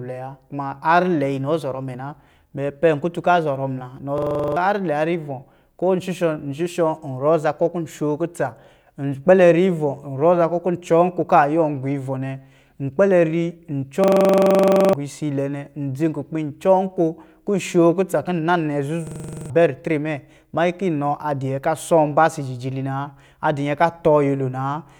rillwɛ wa, kuma harr lɛ inɔ zɔrɔ mɛ na. Mɛ pɛm kutu ka zɔrɔm muna, nɔ harr lɛ harr ivɔ̄, ko nshushɔ̄, nshushɔ̄ n rɔ aza kɔ kɔ̄ shookutsa. Nkpɛlɛri ivɔ̄, n rɔɔ za kɔ kɔ̄ cɔɔ nko ka yuwɔ̄ gɔ ivɔ̄ nɛ. Nkpelɛ ri n cɔɔ gɔ isiilɛ nɛ. N dzi kukpi, n cɔɔ nko, kɔ̄ shookutsa kin nan nɛ, zuzwa bɛ ritre mɛ, manyi ki inɔ adi nyɛ ka sɔmbā si jijili naa. A di nyɛ ka tɔɔ nyɛlo naa.